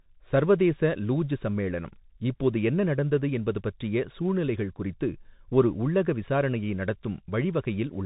சர்வதேச லூஜ் சம்மேளனம் இப்போது என்ன நடந்தது என்பது பற்றிய சூழ்நிலைகள் குறித்து ஒரு உள்ளக விசாரணையை நடத்தும் வழிவகையில்